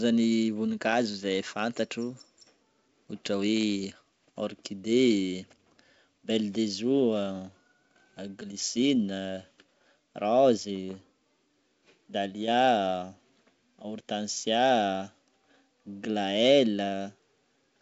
karazan'ny vonin-kazo izay fantatro ôhatra hoe: orchidé, Belle de jour a, glisina, raozy, dhalia, hortencia a, glaëlle a,